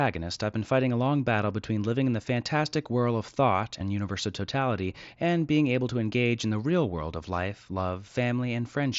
protagonist, I've been fighting a long battle between living in the fantastic whirl of thought and universal totality and being able to engage in the real world of life, love, family, and friendship.